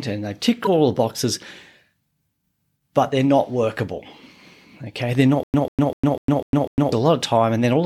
and they've ticked all the boxes, but they're not workable. Okay, they're not a lot of time and then all